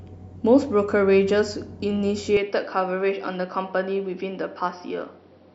most brokerages initiated coverage on the company within the past year